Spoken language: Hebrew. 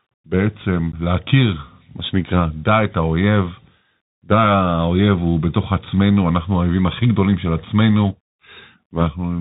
בעצם להכיר, מה שנקרא, דע את האויב. דע האויב הוא בתוך עצמנו, אנחנו האויבים הכי גדולים של עצמנו, ואנחנו